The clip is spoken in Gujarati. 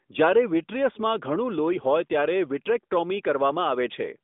જ્યારે વિટ્રીયસમાં ઘણું લોહી હોય ત્યારે વિટ્રેક્ટોમી કરવામાં આવે છે.